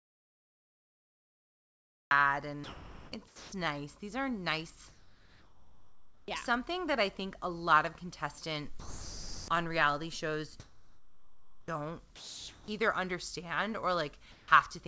sad and it's nice. These are nice yeah. Something that I think a lot of contestants on reality shows don't either understand or like have to